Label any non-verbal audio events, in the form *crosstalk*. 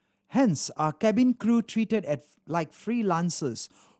hence are cabin crew treated *unintelligible* like freelancers